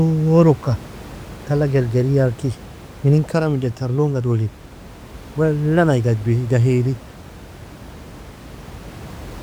jooroaka, tala gelgeliyar ki, inin karamidu tar longa dolir wellan aiga agbi, aiga hiili.